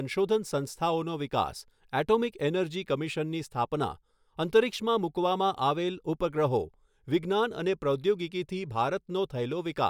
સંશોધન સંસ્થાઓનો વિકાસ, એટોમિક એનર્જી કમિશનની સ્થાપના ,અંતરીક્ષમાં મુકવામાં આવેલ ઉપગ્રહો ,વિજ્ઞાન અને પ્રાદ્યોગિકીથી ભારતનો થયેલો વિકાસ.